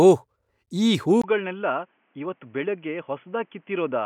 ಓಹ್! ಈ ಹೂಗಳ್ನೆಲ್ಲ ಇವತ್ತ್ ಬೆಳಗ್ಗೆ ಹೊಸ್ದಾಗ್ ಕಿತ್ತಿರೋದಾ?